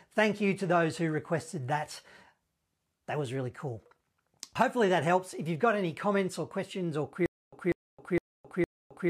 Thank you to those who requested that. That was really cool. Hopefully that helps. If you've got any comments or questions or queries,